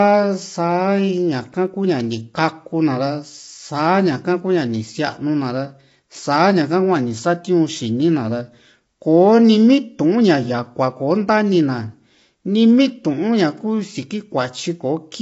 sa ñaka kuña ni kaku na ra sa ñaka kuña ni sianu na ra saa ñaka hua ni satiun xini na ra kò´o nii mi tuu´n ña yakua ko ntani na nimi tuu´n ña ku siki kuatyi kò´o